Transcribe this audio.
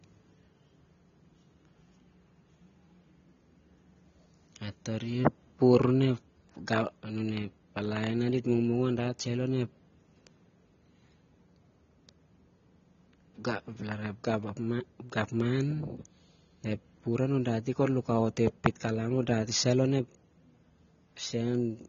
Tari ep wuvur onep tarai nah dit mungmung on dat ting onep gapman, itik khon nos alar ep pitkalang anun dati ontoh